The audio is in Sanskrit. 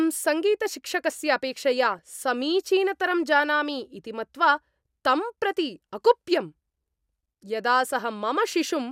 सङ्गीतशिक्षकस्य अपेक्षया समीचीनतरं जानामि इति मत्वा तं प्रति अकुप्यम्, यदा सः मम शिशुं